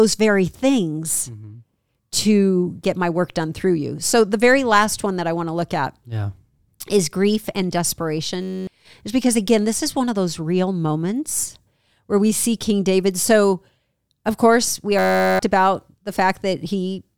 those very things mm-hmm. to get my work done through you so the very last one that i want to look at yeah. is grief and desperation is because, again, this is one of those real moments where we see King David. So, of course, we about the fact that he